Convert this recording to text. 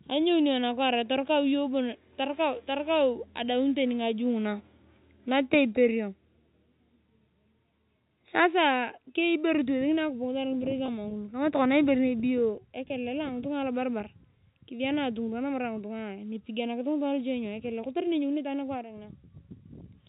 rani inyeuni torukau adaun tani ngaju nguna natete iperi iyong sasa. Kama tokona ekelele lo angitunga alobarbar kisiana ngitunga nipiganakis agitunga ekelele alobarbar kotere no wnyanio itaani nakware ngina